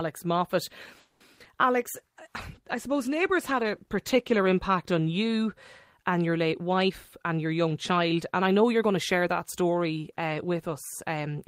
Alex Moffat, Alex, I suppose Neighbours had a particular impact on you and your late wife and your young child. And I know you're going to share that story uh, with us um,